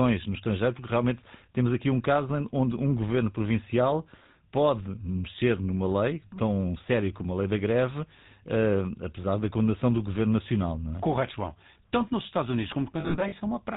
no estrangeiro, porque realmente temos aqui um caso onde um governo provincial pode mexer numa lei tão séria como a lei da greve, eh, apesar da condenação do governo nacional. Não é? Correto, João tanto nos Estados Unidos como no Canadá, isso é uma